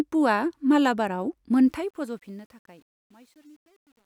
टिपुआ मालाबारआव मोनथाई फज'फिननो थाखाइ माईसुरनिफ्राय फैदोंमोन।